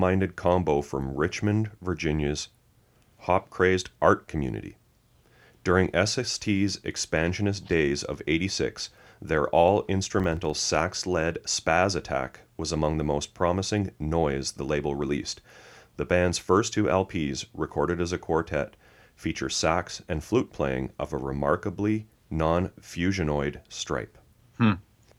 minded combo from Richmond, Virginia's hop crazed art community. During SST's expansionist days of 86, their all instrumental sax led Spaz Attack was among the most promising noise the label released. The band's first two LPs, recorded as a quartet, feature sax and flute playing of a remarkably non fusionoid stripe. Hmm.